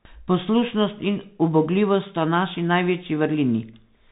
Poslušnost in ubogljivost sta naši največji vrlini.